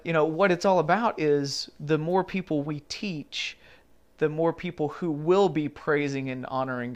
you know what it's all about is the more people we teach, the more people who will be praising and honoring